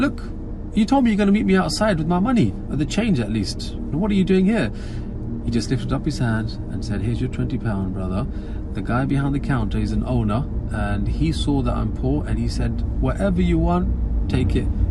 Look, you told me you're going to meet me outside with my money, or the change at least. What are you doing here? He just lifted up his hand and said, Here's your £20, brother. The guy behind the counter is an owner, and he saw that I'm poor, and he said, Whatever you want, take it